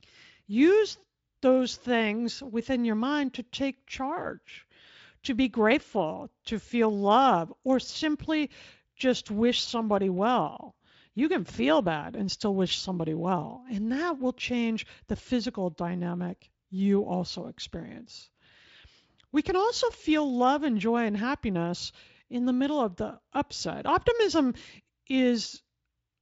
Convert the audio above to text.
Use those things within your mind to take charge, to be grateful, to feel love, or simply just wish somebody well. You can feel bad and still wish somebody well, and that will change the physical dynamic you also experience. We can also feel love and joy and happiness in the middle of the upside. Optimism is